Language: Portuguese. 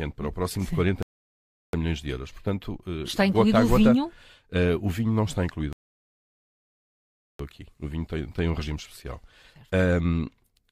ano para o próximo, de 40 milhões de euros. Portanto, Está incluído gota gota, o vinho? o vinho não está incluído aqui. O vinho tem, tem um regime especial.